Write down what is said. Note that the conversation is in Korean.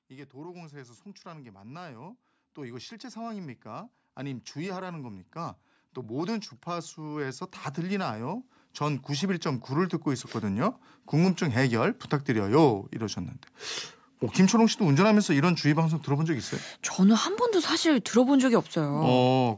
이게 도로공사에서 송출하는 게 맞나요? 또 이거 실제 상황입니까? 아님 주의하라는 겁니까? 또 모든 주파수에서 다 들리나요? 전 91.9를 듣고 있었거든요. 궁금증 해결 부탁드려요. 이러셨는데 어, 김초롱 씨도 운전하면서 이런 주의 방송 들어본 적 있어요? 저는 한 번도 사실 들어본 적이 없어요. 어,